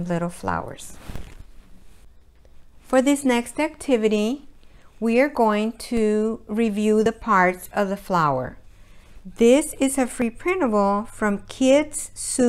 little flowers. For this next activity, we are going to review the parts of the flower. This is a free printable from